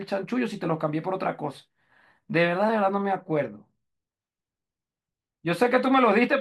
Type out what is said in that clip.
el chanchullo, si te los cambié por otra cosa. De verdad, de verdad no me acuerdo. Yo sé que tú me los diste,